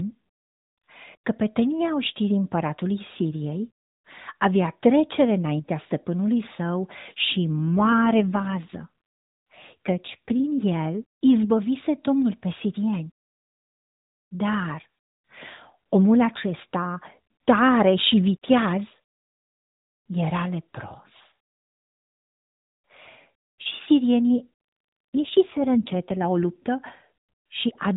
căpetenia oștirii împăratului Siriei avea trecere înaintea stăpânului său și mare vază, căci prin el izbăvise domnul pe sirieni. Dar omul acesta, tare și viteaz, era lepros. Și sirienii ieșiseră încete la o luptă și